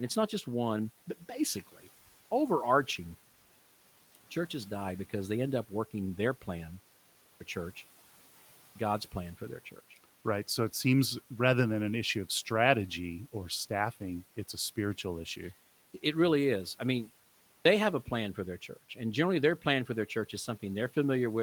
it's not just one, but basically, overarching, churches die because they end up working their plan for their church, God's plan for their church. Right. So it seems rather than an issue of strategy or staffing, it's a spiritual issue. It really is. I mean, they have a plan for their church. And generally, their plan for their church is something they're familiar